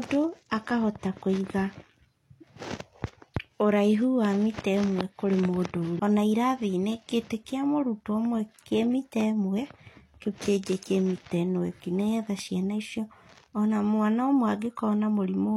akahota kũiga ũraihu wa mita ĩmwe kũrĩ mũndũ o na irathi-inĩ, gĩtĩ kĩa mũrutwo ũmwe kĩ mita ĩmwe, kĩu kĩngĩ kĩ mita ĩno ĩngĩ, nĩgetha ciana icio, o na mwana ũmwe angĩkorwo na mũrimũ